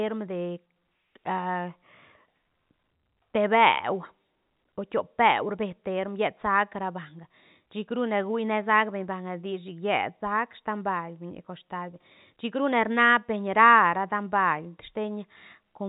teerm de te beu o tiop beu rbe teerm llet sac ra banga chic rune gui nesac beñ banga dich chic llet saag stam bail biñiga con staat biñi chic rune rnabeñ ra ra dam bail steñ